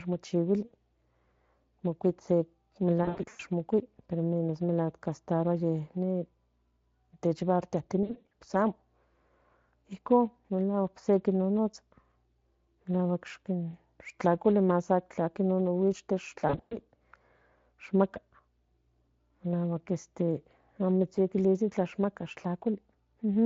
mowuite se algo pero amo ye se var yactinemi pues amo pues icon se ye nonotsa nagua ye tlaculiti maka tlaculiti uj